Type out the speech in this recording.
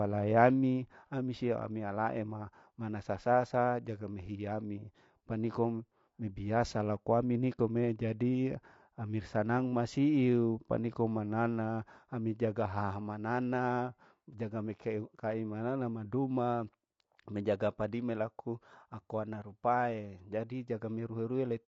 melame ami, misia ami alaema, mana mana sasasa jaga mehihiami, paniko mibiasa laku ami nikome jadi amir sanang masiu, pa nikome manana, ami jaga haha manana jaga mekeu manana maduma, ami jaga padime laku aku ana rupae, jadi jaga meruhe ruhe lete